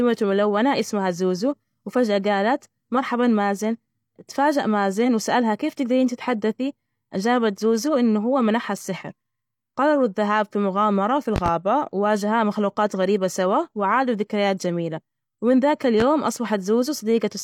دومية ملونة اسمها زوزو. وفجأة جالت مرحبا مازن. اتفاجئ مازن وسألها كيف تجدرين تتحدثي؟ أجابت زوزو، إنه هو منحها السحر. قرروا الذهاب في مغامرة في الغابة. واجها مخلوقات غريبة سوا. وعادوا ذكريات جميلة. ومن ذاك اليوم أصبحت زوزو صديقته